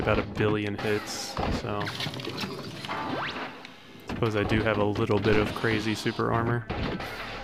about a billion hits, so... Suppose I do have a little bit of crazy super armor.